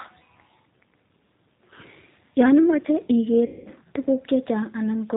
yon imache igere tuguk chechang' anan kou